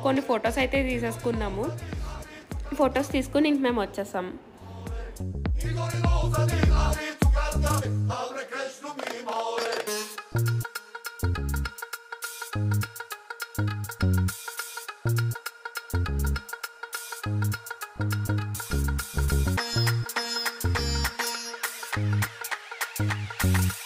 కొన్ని ఫొటోస్ అయితే తీసేసుకున్నాము ఫొటోస్ తీసుకుని ఇంక మేము వచ్చేసాం